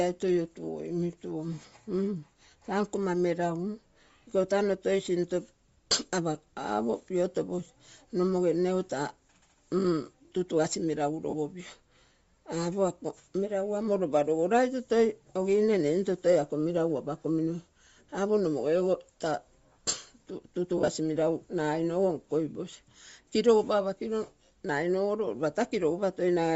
iai toi otugoimui u-ta nkomma melagu ikotano toisinto opo piotoposi. Nomoge nnego ta n tutugasi nelagu logopio. Apo ako nelagu ama lopa logolaito toi, ogine nne into toi ako nelagu apakonino apo nomogego to tutugasi meragu nagainogo lo lopa lapata kilogupa nagai